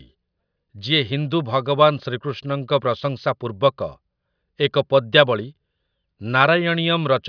ଯିଏ ହିନ୍ଦୁ ଭଗବାନ ଶ୍ରୀକୃଷ୍ଣଙ୍କ ପ୍ରଶଂସାପୂର୍ବକ ଏକ ପଦ୍ୟାବଳୀ, 'ନାରାୟଣୀୟମ୍' ରଚନା